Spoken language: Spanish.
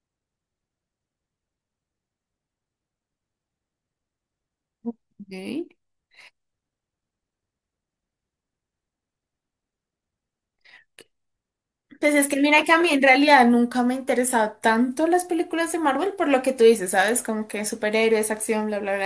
Ok. Pues es que mira que a mí en realidad nunca me ha interesado tanto las películas de Marvel por lo que tú dices, ¿sabes? Como que superhéroes, acción, bla, bla, bla.